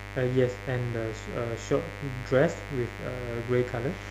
uh yes and the sh~ uh short dress with uh grey colour